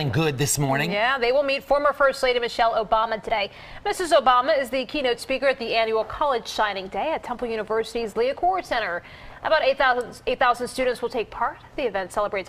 good this morning. Yeah, they will meet former First Lady Michelle Obama today. Mrs. Obama is the keynote speaker at the annual College Signing Day at Temple University's Liacouras Center. About 8,000 8, students will take part. The event celebrates